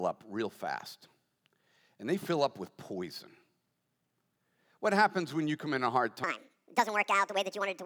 up real fast, and they fill up with poison. What happens when you come in a hard time? It doesn't work out the way that you wanted it to